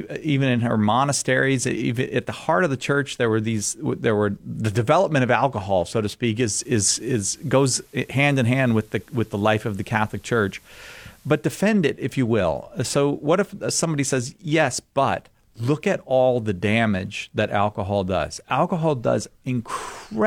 even in her monasteries, at the heart of the church, there were these. There were the development of alcohol, so to speak, is is is goes hand in hand with the with the life of the Catholic Church but defend it, if you will. Uh, so, what if uh, somebody says, yes, but look at all the damage that alcohol does? Alcohol does incredible